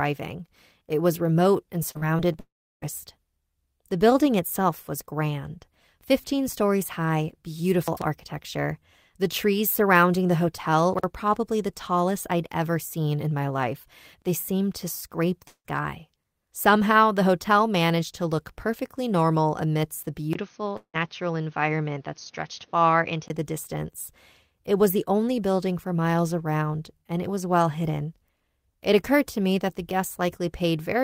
driving. It was remote and surrounded by forest. The building itself was grand 15 stories high, beautiful architecture. The trees surrounding the hotel were probably the tallest I'd ever seen in my life. They seemed to scrape the sky. Somehow, the hotel managed to look perfectly normal amidst the beautiful, natural environment that stretched far into the distance. It was the only building for miles around, and it was well hidden. It occurred to me that the guests likely paid very